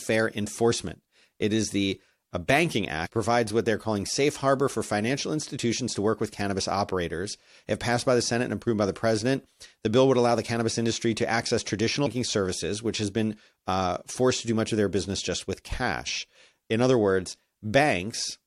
Fair Enforcement. It is the a banking act provides what they're calling safe harbor for financial institutions to work with cannabis operators. If passed by the Senate and approved by the president, the bill would allow the cannabis industry to access traditional banking services, which has been uh, forced to do much of their business just with cash. In other words, banks